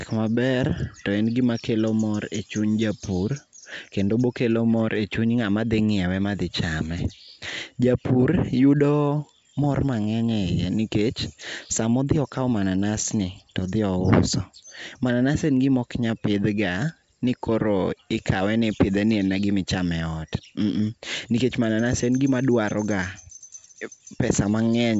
maber to en gimakelo mor echuny japur. Kendo bo okelo mor echung ng'ama dhi nyiewe madhi chame. Japur yudo mor mang'eny eiye nikech sama odhi okawo manansgi to odhi ouso, mananas en gima ok pidh ganikoro ikawe ni pidhe nikoro en mnagima ichamo eot a a. Nikech mananas en gima dwaroga pesa mang'eny